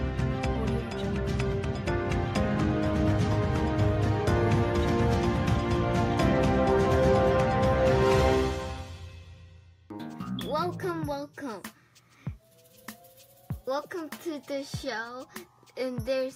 welcome, welcome. Welcome to the show. And there's